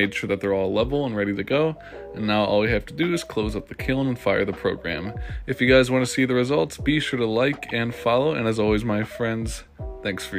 made sure that they're all level and ready to go. And now all we have to do is close up the kiln and fire the program. If you guys wanna see the results, be sure to like and follow. And as always, my friends, thanks for